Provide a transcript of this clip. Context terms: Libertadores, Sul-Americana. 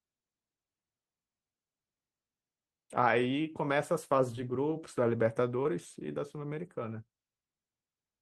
Aí começa as fases de grupos da Libertadores e da Sul-Americana.